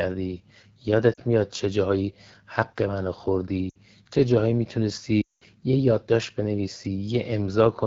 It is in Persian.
کردی یادت میاد چه جاهایی حق منو خوردی چه جاهایی میتونستی یه یادداشت بنویسی یه امضا